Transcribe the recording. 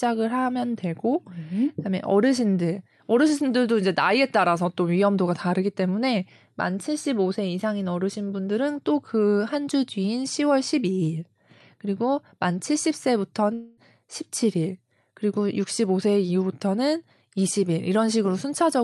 시작을 하면 되고 네. 그다음에 어르신들 어르신들도 이제 나이에 따라서 또 위험도가 다르기 때문에 만 75세 이상인 어르신분들은 또 그 한 주 뒤인 10월 12일 그리고 만 70세부터는 17일 그리고 65세 이후부터는 20일 이런 식으로 순차적으로